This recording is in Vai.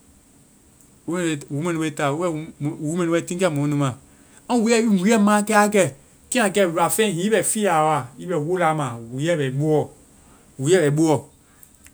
Wo bɛ wúu mɛ nu wai tiiŋkɛa mɔ mɛ nu ma. Amu wuuɛ, i wúuɛ maakɛ wa kɛ. Kɛ a kɛ luafeŋ, hiŋi i bɛ fiaɔ wa, i bɛ wola ma, wúuɛ bɛ i boɔ, wúuɛ bɛ i boɔ,